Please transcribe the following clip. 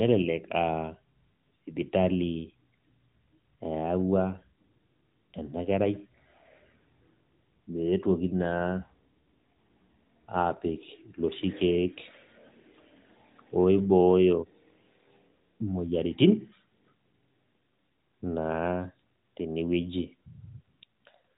Nelelek ah sipitali eewua enda kerai, meetuoki naa apik loshi keek oibooyo imoyiaritin, naa tenewueji.